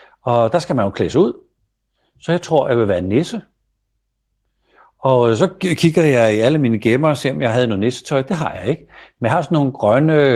Og der skal man jo klædes ud. Så jeg tror, jeg vil være nisse. Og så kigger jeg i alle mine gemmer og ser, om jeg havde noget nissetøj. Det har jeg ikke. Men jeg har sådan nogle grønne,